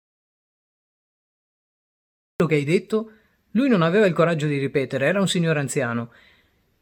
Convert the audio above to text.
quello che hai detto? Lui non aveva il coraggio di ripetere, era un signore anziano.